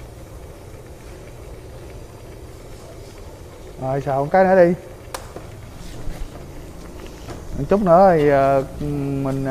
rồi xào một cái nữa đi chút nữa thì ờ, mình